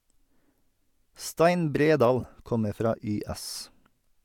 Stein Bredal kommer fra YS.